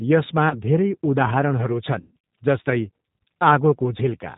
यसमा धेरै उदाहरणहरू छन्, जस्तै आगोको झिल्का।